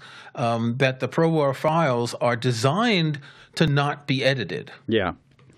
um, that the pro raw files are designed to not be edited. Yeah,